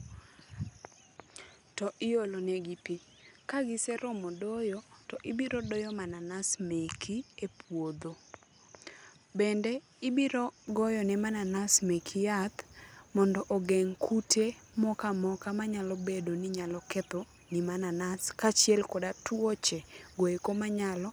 to iolonegi pi. Kagiseromo doyo, to ibirodoyo mananas meki e puoho. Bende ibiro goyone mananas meki yath mondo ogeng' kute mokamoka manyalo bedo ni nyalo kethoni mananas kaachiel koda tuoche goeko manyalo